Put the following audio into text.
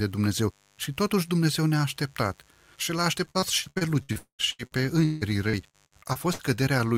Dumnezeu și totuși Dumnezeu ne-a așteptat și l-a așteptat și pe Lucifer și pe îngerii răi. A fost căderea lui